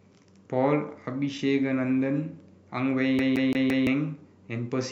Paul Abisheganaden Ang Wei Neng and